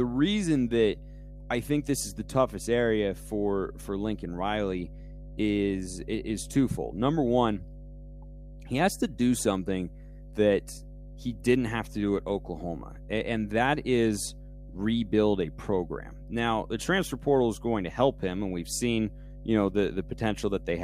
reason that I think this is the toughest area for for Lincoln Riley is is twofold. Number one, he has to do something that he didn't have to do at Oklahoma, and that is rebuild a program. Now, the transfer portal is going to help him, and we've seen you know the the potential that they